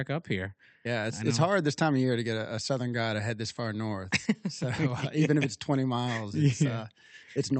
up here. Yeah, it's it's hard this time of year to get a, a southern guy to head this far north. So uh, even if it's twenty miles, it's yeah. uh, it's